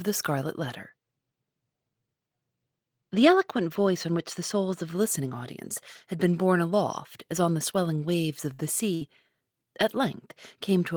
the Scarlet Letter. The eloquent voice on which the souls of the listening audience had been borne aloft as on the swelling waves of the sea at length came to